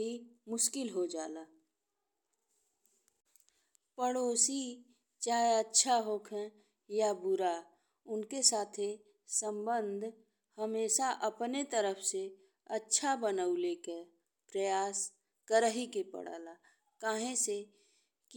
ही मुश्किल हो जाला। पड़ोसी चाहे अच्छा होखे चाहे बुरा उनके साथे संबंध हमेशा अपने तरफ से अच्छा बनौले के प्रयास करहिके पड़ेला। कहसे